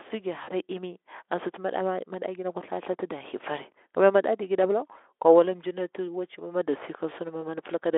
suti gir hara ɗini a suti mdagir a thlipari, kamnya mi dazi da pila ka wala wacci ma mi dik